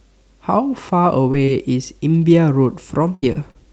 How Far away IS Imbiah Road from here